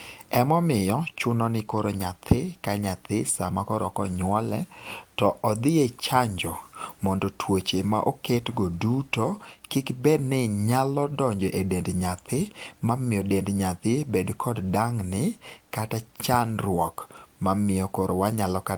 Emomiyo chuno ni koro nyathi ka nyathi sama koro konyuole, to odhi e chanjo mondo tuoche ma oketgo duto kik bed ni nyalo donjo e dend nyathi momiyo dend nyathi bed kod dang ni kata chandruok mamiyo koro wanyalo kata